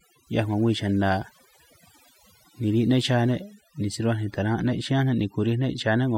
'hiaj 'ngo ngwi chana ni ri' ne' cha ne' ni si rruhuaj ni taran' ne' chiñán ne' ni kurij ne' cha ne' 'ngo